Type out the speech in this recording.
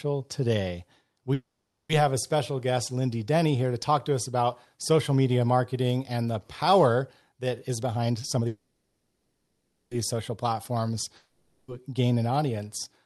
today? We have a special guest, Lindy Denny, here to talk to us about social media marketing and the power that is behind some of these social platforms gain an audience.